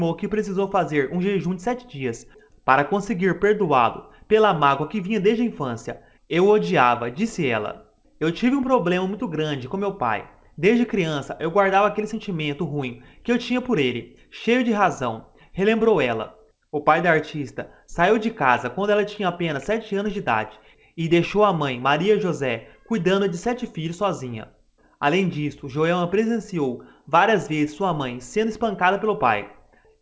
que precisou fazer um jejum de sete dias para conseguir perdoá-lo pela mágoa que vinha desde a infância. Eu odiava, disse ela. Eu tive um problema muito grande com meu pai. Desde criança, eu guardava aquele sentimento ruim que eu tinha por ele, cheio de razão, relembrou ela. O pai da artista saiu de casa quando ela tinha apenas 7 anos de idade e deixou a mãe, Maria José, cuidando de sete filhos sozinha. Além disso, Joelma presenciou várias vezes sua mãe sendo espancada pelo pai.